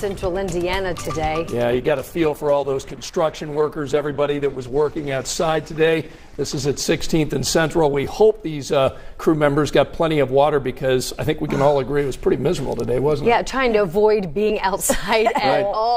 central Indiana today. Yeah, you got a feel for all those construction workers, everybody that was working outside today. This is at 16th and Central. We hope these uh, crew members got plenty of water because I think we can all agree it was pretty miserable today, wasn't yeah, it? Yeah, trying to avoid being outside at right. all.